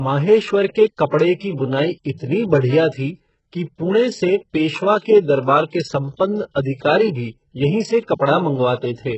माहेश्वर के कपड़े की बुनाई इतनी बढ़िया थी कि पुणे से पेशवा के दरबार के संपन्न अधिकारी भी यहीं से कपड़ा मँगवाते थे।